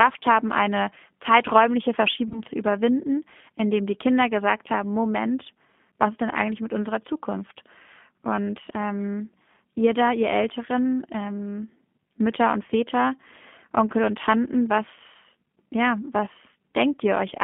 geschafft haben, eine zeiträumliche Verschiebung zu überwinden, indem die Kinder gesagt haben, Moment, was ist denn eigentlich mit unserer Zukunft? Und ähm, ihr da, ihr Älteren, ähm, Mütter und Väter, Onkel und Tanten, was, ja, was denkt ihr euch